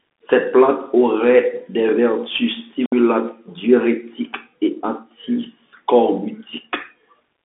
Cette plante aurait des vertus stimulantes, diurétiques et antiscorbutiques.